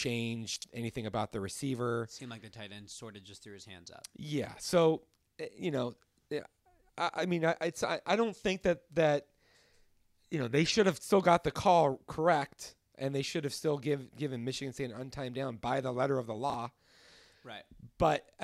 change anything about the receiver. seemed like the tight end sort of just threw his hands up. Yeah. So, eh, you know, I, I mean, I, it's I, I don't think that that you know they should have still got the call correct, and they should have still give given Michigan State an untimed down by the letter of the law. Right. But